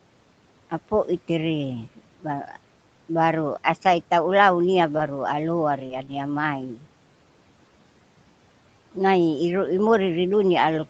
apoiteri ba baru asaita ulaunia baru alouriari ariamai, nai iruimuri rinulia